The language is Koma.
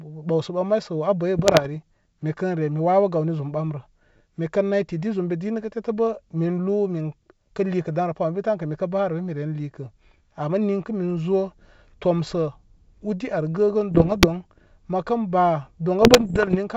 ɓaw sə ɓan may səw a bəybərə ali mikən re mi wayə gawni zum ɓamrə mikən nay tidi zum mi di nəgə tətəbə min lu min kə likə damrə pa ambi tankə mikə barə bə mi ren likə ama niŋkə min zo tomsə udi ar gə gən doŋ a doŋ məkən ba doŋ a bə dəl ninkə